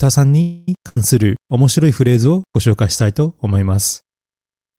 さんに関する面白いフレーズをご紹介したいと思います。